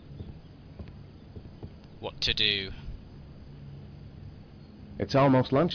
What to do? It's almost